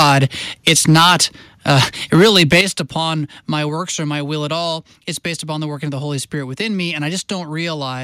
God, it's not. Uh, really based upon my works or my will at all. It's based upon the working of the Holy Spirit within me, and I just don't realize